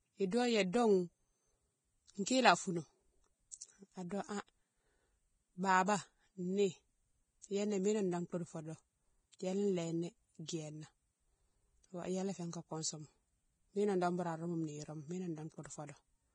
ido ya doun kila founoume ado ha baba, ni yané miné dongtou di fodo ya léni djéna yalé fé ka kousouma miné do bourou aroumoume niroma, miné dongtou di fodo,